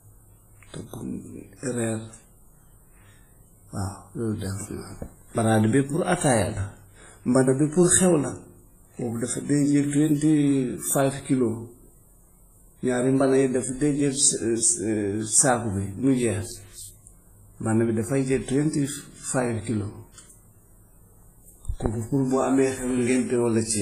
togg reer, waaw loolu de xam naa ko. Baraada bii pour ataaya la, mbana bi pour xew la, boobu dafa duy lii duy duy lii five kilos, ñaari mbana yi dafa day jël sa- sa- saako bi ba mu jeex. Mbana bi dafay jël twenty five kilos kooku pour boo amee xew ngénte walla